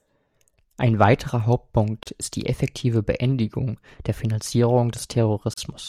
Ein weiterer Hauptpunkt ist die effektive Beendigung der Finanzierung des Terrorismus.